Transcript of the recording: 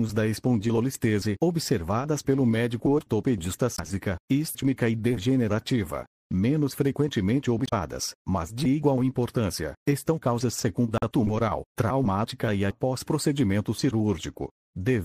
da espondilolistese observadas pelo médico ortopedista displásica, istmica e degenerativa. Menos frequentemente observadas, mas de igual importância, estão causas secundárias tumoral, traumática e após procedimento cirúrgico.